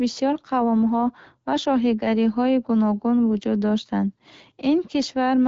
бисёр қавмҳо ва шоҳигариҳои гуногун вуҷуд доштанд. Ин кишвар